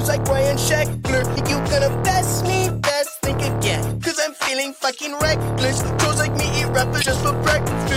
like Ryan Sheckler. Think you gonna best me? Best think again, cause I'm being fucking reckless. Trolls like me eat rappers just for breakfast.